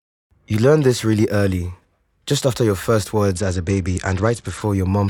You learn this really early, just after your first words as a baby and right before your mom